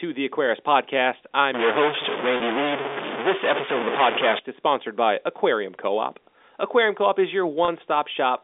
to the Aquarius Podcast. I'm your host, Randy Reed. This episode of the podcast is sponsored by Aquarium Co op. Aquarium Co op is your one stop shop